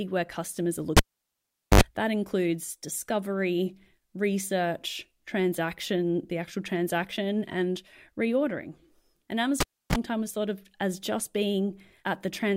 where customers are looking That includes discovery, research, transaction, the actual transaction, and reordering. And Amazon long time was thought of as just being at the